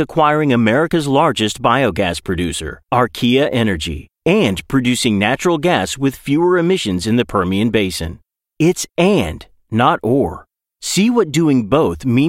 acquiring America's largest biogas producer, Archaea Energy, and producing natural gas with fewer emissions in the Permian Basin. It's and, not or. See what doing both means